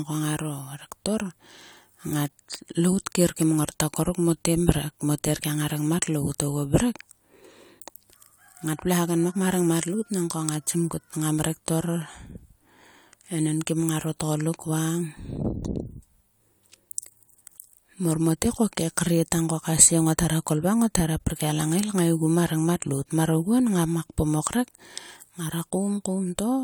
Nangko ngaro rektor ngat lout kiir kim ngor takor rukmote mrek. Mote erkieng a rengmat lout. Oguo mrek ngat vle hagenmok ma rengmat lout nangko ngat simkut ngam rekto. Enenkim ngaro tgoluk vang. Mar mote ko ke kre tang ko kesie ngot hera kol va ngot hera prik ma langail kngaigu ma rengmat lout. Mar oguon ngana kpom o krek. Ngara koum. koum to